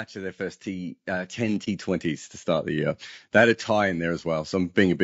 of their first T, uh, 10 T20s to start the year. They had a tie in there as well, so I'm being a bit